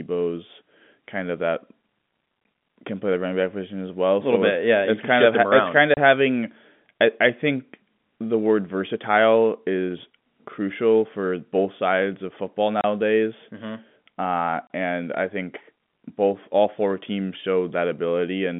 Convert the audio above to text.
Debo's kind of that can play the running back position as well. A little so bit, it's, yeah. It's kind of ha- it's kind of having. I, I think the word versatile is crucial for both sides of football nowadays, mm-hmm. uh, and I think both all four teams showed that ability. And